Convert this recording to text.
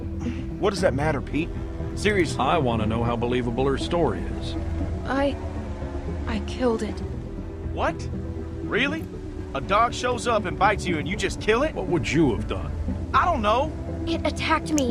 what does that matter, Pete? Seriously, I want to know how believable her story is. I I killed it. What? Really? A dog shows up and bites you and you just kill it? What would you have done? I don't know. It attacked me.